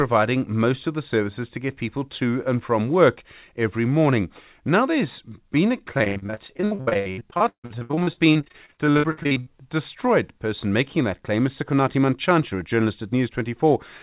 providing most of the services to get people to and from work every morning. Now, there's been a claim that, in a way, parts of it have almost been deliberately destroyed. The person making that claim is Sikonathi Mantshantsha, a journalist at News 24.